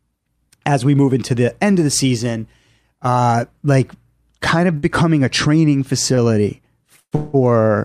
as we move into the end of the season, uh, like kind of becoming a training facility for